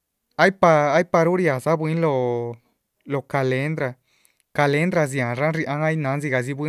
ay pah ay pah ruhu riadzabwín lóho lóho calendra, calendra dziáhanan riáhan ay náhan dzigahdzi bwín